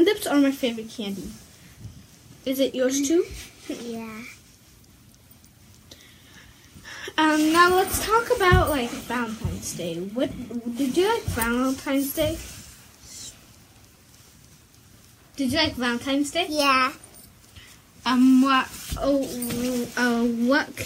Dips are my favorite candy. Is it yours too? yeah. Um, now let's talk about, like, Valentine's Day. What, did you like Valentine's Day? Did you like Valentine's Day? Yeah. Um, what, oh, uh, what